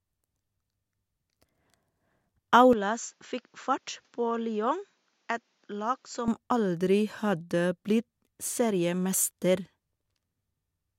Aulas fikk fart på Lyon, et lag som aldri hadde blitt seriemester.